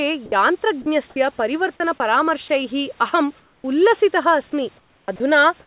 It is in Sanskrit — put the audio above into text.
यान्त्रज्ञस्य परिवर्तनपरामर्शैः अहम् उल्लसितः अस्मि, अधुना